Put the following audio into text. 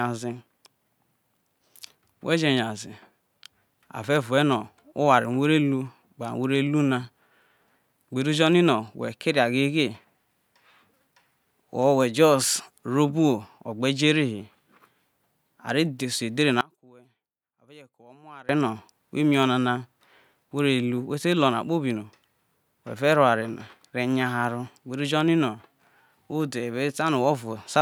we be te no owho. vo sa